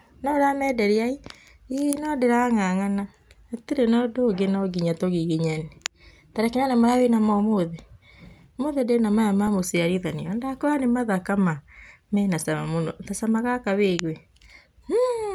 noũramenderia'[ii],[ii]no ndĩrangangana gũtirĩ na ũndũ ũngĩ nonginya tũgiginyane tareke nyone marĩa wĩnamo ũmũthĩ, ũmũthĩ ndĩna maya mamũciarithanio nandakwĩra nĩmathaka ma menacama mũno tacama gaka wĩgue[mmmhhh]